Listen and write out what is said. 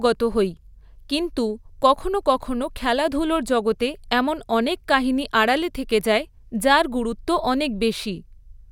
অবগত হই, কিন্তু কখনও কখনও খেলাধুলোর জগতে এমন অনেক কাহিনি আড়ালে থেকে যায়, যার গুরুত্ব অনেক বেশি।